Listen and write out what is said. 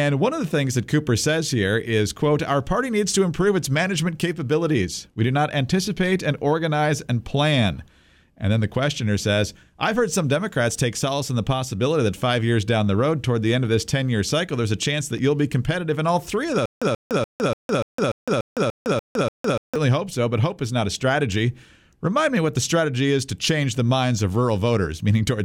And one of the things that Cooper says here is, quote, our party needs to improve its management capabilities. We do not anticipate and organize and plan. And then the questioner says, I've heard some Democrats take solace in the possibility that five years down the road, toward the end of this 10 year cycle, there's a chance that you'll be competitive in all three of those certainly hope so, but hope is not a strategy. Remind me what the strategy is to change the minds of rural voters, meaning towards